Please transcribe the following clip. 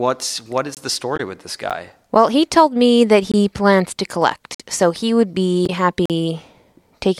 what's what is the story with this guy well he told me that he plans to collect so he would be happy taking